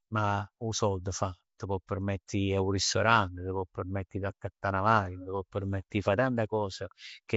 ma 'o sord fa, t' pò permetter 'e jì 'o ristorante, t' pò permettere 'e t'accattà 'na machin, t' pò permettere 'e fa tant cos che